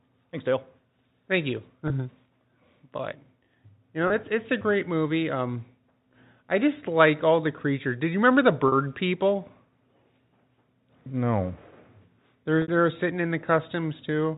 Thanks, Dale. Thank you. Mm-hmm. But you know, it's it's a great movie. Um, I just like all the creatures. Did you remember the bird people? No. They're they're sitting in the customs too.